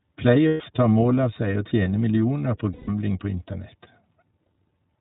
Playoff tar mål av seg å tjene millioner på gambling på internett.